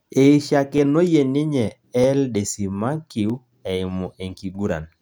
eishakenoyie ninye el desimakue eimu enkiguran